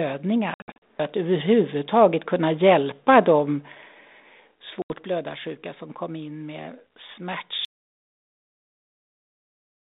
blödningar. Att överhuvudtaget kunna hjälpa de svårt blödarsjuka som kom in med smärtsamma